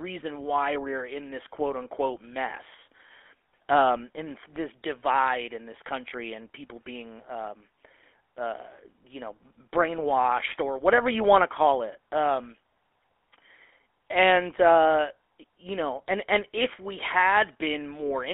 reason why we're in this quote unquote mess, um, in this divide in this country and people being, um, uh, you know, brainwashed or whatever you want to call it. Um, and uh, you know and and if we had been more